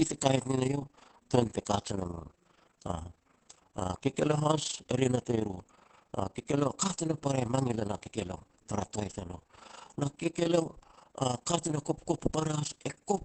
te kahet ne no eiau, tuan te kajn wa nou. A-a kekeleo has, eri natei ru a kekeleo katun a para mangil e na kekeleo tara toai tanou, na kekeleo a katun a kopkop para has e kop